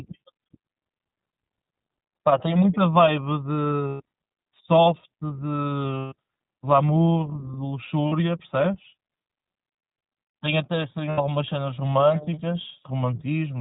pá, tem muita vibe de soft, de glamour, de luxúria, percebes? Tem até tem algumas cenas românticas, romantismo